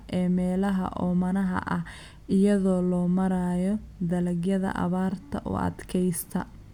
ee meelaha oomanaha ah iyada oo loo marayo dalagyada abaarta u adkaysta.